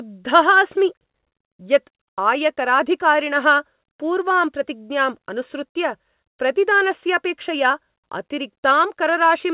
क्रुद्धः अस्मि यत् आयकराधिकारिणः पूर्वाम् प्रतिज्ञाम् अनुसृत्य प्रतिदानस्य अपेक्षया अतिरिक्तां करराशिं